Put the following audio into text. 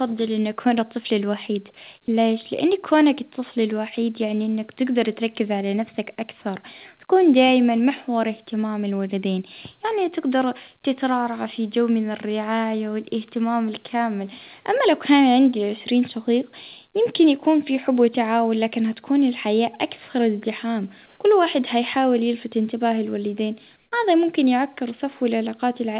اه لأن العائلة الكبيرة فيها دعم